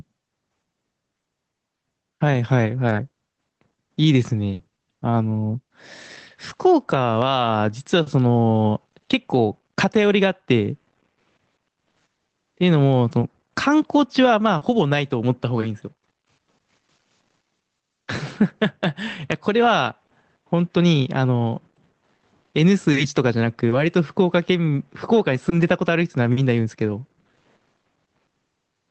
はい。はい。はい。いいですね。あの、福岡は、実はその、結構偏りがあって、っていうのも、その、観光地は、まあ、ほぼないと思った方がいいんですよ。いや、これは、本当に、あの、N 数1とかじゃなく、割と福岡県、福岡に住んでたことある人ならみんな言うんですけど、